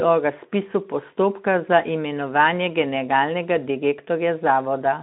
o razpisu postopka za imenovanje generalnega direktorja zavoda.